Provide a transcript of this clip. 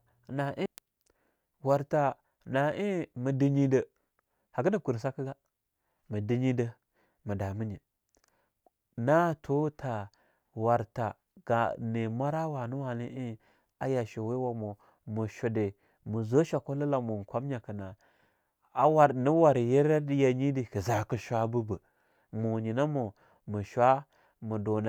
na ein, warta na ein me dinyida, haginab kur sake gah me dinye da me dami nye. Na tuta wartha gah ne mwara wane-wane ein a yashoya wamu mu shude ma zwa shokula lamu ein kwamnyaka na a war ne war yerah de yanye de kah zaka shwa bibah? mu nyina mo ma shwa ma duna